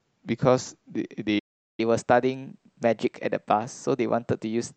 because they they were studying magic at the past so they wanted to use